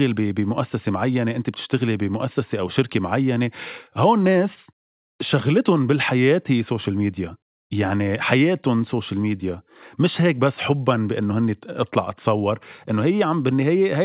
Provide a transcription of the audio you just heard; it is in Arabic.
بمؤسسه معينه انت بتشتغلي بمؤسسه او شركه معينه هون ناس شغلتهم بالحياه هي سوشيال ميديا يعني حياتهم سوشيال ميديا مش هيك بس حبا بانه هن اطلع اتصور انه هي عم بالنهايه